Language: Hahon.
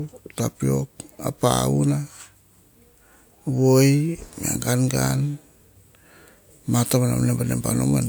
tapiok, pauna, voi, gangan, mataba nemam neba neba noma en